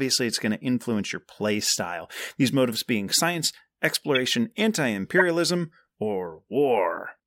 obviously it's going to influence your play style. These motives being science, exploration anti imperialism, or war.